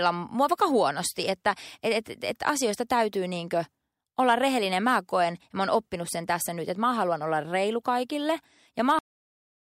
mua vaikka huonosti. Että et, et, et asioista täytyy niinku – olla rehellinen mä koen, ja mä oon oppinut sen tässä nyt, että mä haluan olla reilu kaikille ja mä kohdellaan